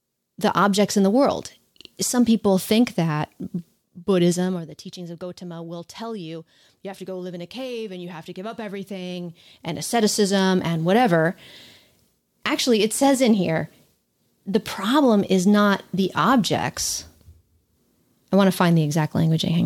the objects in the world. Some people think that Buddhism or the teachings of Gotama will tell you you have to go live in a cave and you have to give up everything and asceticism and whatever. Actually, it says in here the problem is not the objects. I want to find the exact languaging. Hang